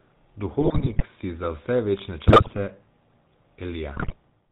Duhovnik si za vse večne čase, Elija.